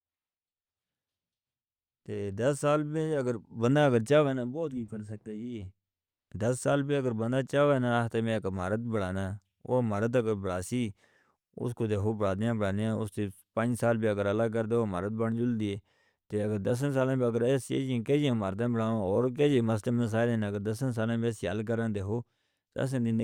تے دس سال میں اگر بندہ اگر چاہوے نا بہت ہی کر سکتا ہے۔ یہ دس سال میں اگر بندہ چاہوے نا آستہ میں ایک مرد بڑھانا۔ وہ مرد اگر بڑھا سی اس کو دے ہو بعد میں بڑھنا۔ اس تی پین سال بھی اگر الگ کر دو مرد بڑھ جولیے تے اگر دس سال میں اگر ایسے جینکہ جینکہ مردیں بڑھانا اور کہ جینکہ مسئلے مسائل ہیں۔ اگر دس سال میں بھی سیحل کرن دے ہو تیسے ننے